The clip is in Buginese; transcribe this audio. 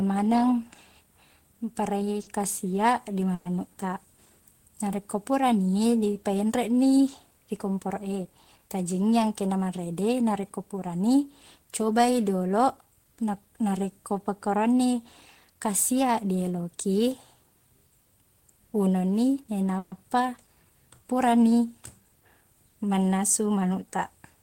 maneng parei kasiaq dimanuqtaq narekko purani dipenreqni ri komporo e tajengni angkenna marede narekko purani cobai doloq nap- narekko pakkoronni kasiaq dieloki ununi nainappa purani mannasu manuqtaq